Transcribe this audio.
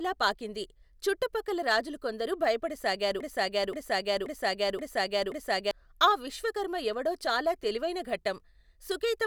పాకింది చుట్టు పక్కల రాజులుకొందరు భయపడసాగారు, ఆ విశ్వకర్మ యెవడో చాలా తెలివైనఘటం,